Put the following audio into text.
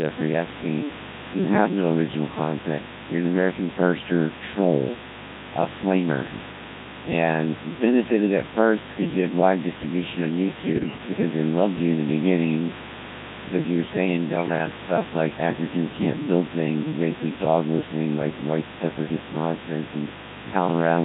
Jeffrey Epstein. You have no original content. You're an American firster troll, a flamer, and benefited at first because you had wide distribution on YouTube because they loved you in the beginning because you were saying dumbass stuff like Africans can't build things and basically dog whistling like white separatist nonsense and palling around